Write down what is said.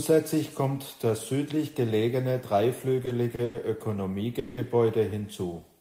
Zusätzlich kommt das südlich gelegene dreiflügelige Ökonomiegebäude hinzu.